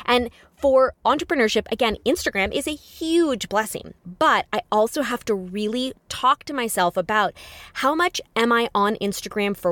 And for entrepreneurship, again, Instagram is a huge blessing, but I also have to really talk to myself about how much am I on Instagram for